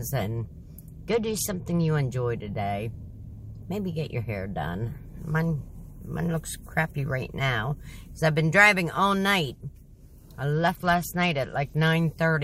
and go do something you enjoy today maybe get your hair done. Mine, mine looks crappy right now. Because I've been driving all night. I left last night at like 9.30.